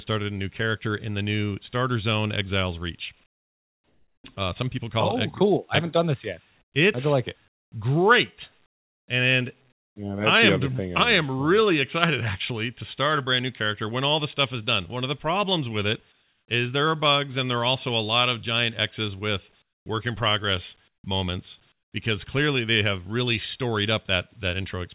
started a new character in the new Starter Zone Exiles Reach. Uh, some people call oh, it. Oh, cool! I haven't done this yet. It's I like it. Great. And yeah, I am, I am really excited actually to start a brand new character when all the stuff is done. One of the problems with it is there are bugs and there are also a lot of giant X's with work in progress moments because clearly they have really storied up that that intro